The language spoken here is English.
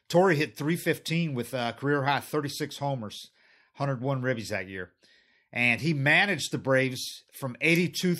Torre hit 315 with a uh, career high 36 homers, 101 ribbies that year. And he managed the Braves from 82